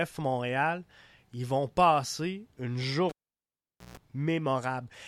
Montréal, ils vont passer une journée mémorable.